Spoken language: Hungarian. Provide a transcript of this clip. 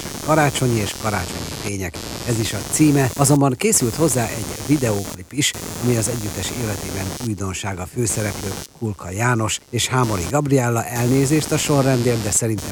karácsonyi és karácsonyi fények. Ez is a címe, azonban készült hozzá egy videóklip is, ami az együttes életében újdonság a főszereplők Kulka János és Hámori Gabriella elnézést a sorrendért, de szerintem